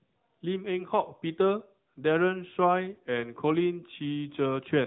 Lim Eng Hock Peter Daren Shiau and Colin Qi Zhe Quan